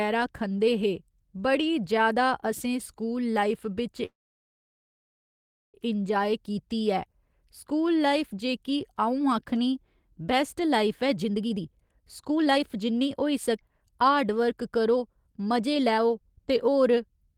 बगैरा खंदे हे बड़ी ज्यादा असें स्कूल लाईफ बिच इंजाय कीती ऐ स्कूल लाईफ जेह्की अ'ऊं आक्खनी बेस्ट लाईफ ऐ जिंदगी दी स्कूल लाईफ जिन्नी होई सकै हार्ड वर्क करो मजे लैओ ते होर